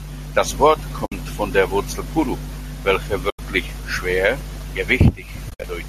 Das Wort kommt von der Wurzel "guru", welche wörtlich „schwer, gewichtig“ bedeutet.